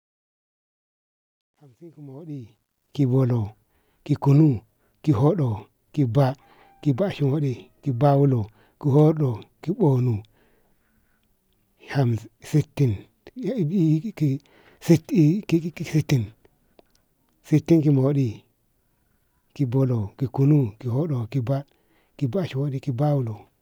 hamsin ki modi, ki ballau, ki kunnum, ki huddo, ki bad, ki bacci wodɗi, ki bawullo, ki bonum, sittin, sittin ki modɗi, ki ballau, ki kunnum, ki hudɗo, ki bad, ki bacciwodɗi, ki bawullo,